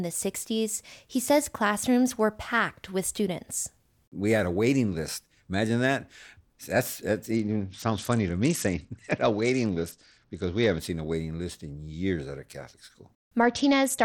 the 60s, he says classrooms were packed with students. We had a waiting list. Imagine that. That's, that's even sounds funny to me saying a waiting list, because we haven't seen a waiting list in years at a Catholic school. Martinez